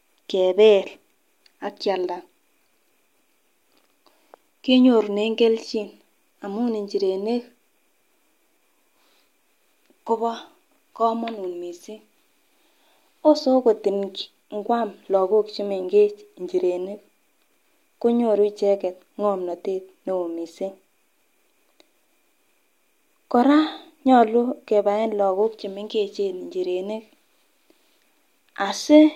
kebel akialda kenyorunen keljin amun inchirenik Kobo komonut missing ose okot ikwam lokok chemengech inchirenik konyoru icheket ngomnotet neo missing. Koraa nyolu kebaen lokok chemengechen inchirenik asi